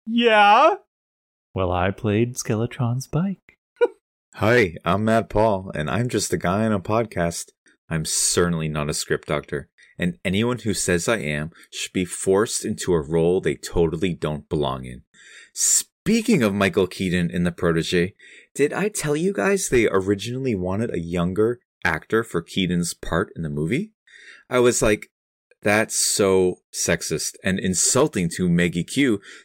Yeah. Well, I played Skeletron's bike. Hi, I'm Matt Paul, and I'm just a guy on a podcast. I'm certainly not a script doctor and anyone who says I am should be forced into a role they totally don't belong in. Speaking of Michael Keaton in The Protege, did I tell you guys they originally wanted a younger actor for Keaton's part in the movie? I was like, that's so sexist and insulting to Maggie Q